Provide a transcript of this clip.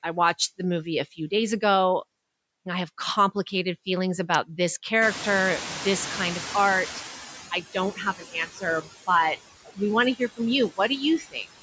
I watched the movie a few days ago. I have complicated feelings about this character, this kind of art. I don't have an answer, but we want to hear from you. What do you think?